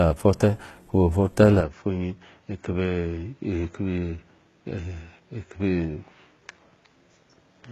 la fute kpafute la fuyin ekp